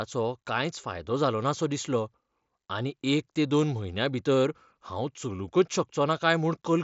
कांयच फायदो जालोनासो दिसलो आनी एक ते दोन म्हयन्यां भितर हांव चलूंकच शकचोना काय म्हूण